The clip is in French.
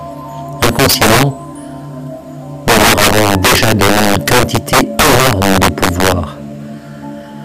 Inconsciemment, nous leur avons déjà donné une quantité énorme de pouvoir.